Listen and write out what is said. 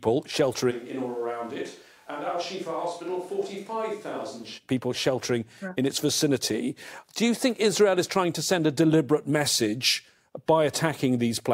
people sheltering in or around it, and Al Shifa Hospital, 45,000 sh- people sheltering yeah. in its vicinity. Do you think Israel is trying to send a deliberate message? By attacking these